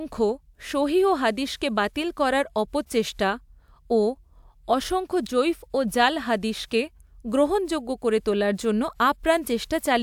অসংখ্য সহিহ হাদিসকে বাতিল করার অপচেষ্টা ও অসংখ্য যঈফ ও জাল হাদিসকে গ্রহণযোগ্য করে তোলার জন্য আপ্রাণ চেষ্টা